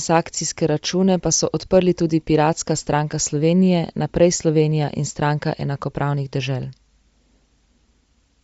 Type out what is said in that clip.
transakcijske račune pa so odprli tudi Piratska stranke Slovenije, Naprej Slovenija in Stranka enakopravnih dežel.